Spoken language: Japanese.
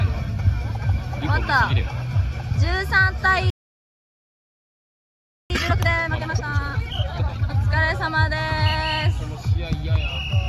終わった13対16で負けました、ああお疲れ様です